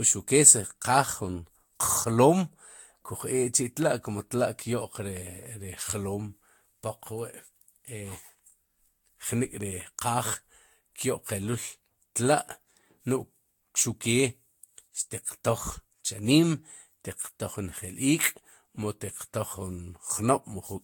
xuq kee si qaaj, jun qjloom, kuj eek chi'tla' kum tla kyo'q ri jloom poq wi'jnik'ri qaaj tyo'qelul tla no'j xuq kee xtiq tooj chanim tiq toj njeel iik' mu ixtiqtoj jun jnob'mu